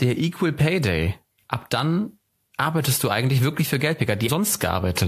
der Equal Pay Day. Ab dann arbeitest du eigentlich wirklich für Geldpicker. Die umsonst gearbeitet.